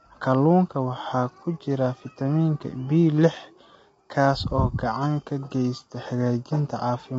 Kalluunka waxaa ku jira fitamiin B6 kaas oo gacan ka geysta hagaajinta